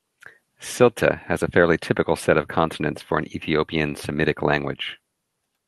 Silt'e has a fairly typical set of consonants for an Ethiopian Semitic language.